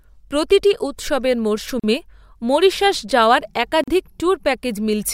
প্রতিটি উত্সবের মরসুমে, মরিশাস যাওয়ার একাধিক, ট্যুর প্যাকেজ মিলছে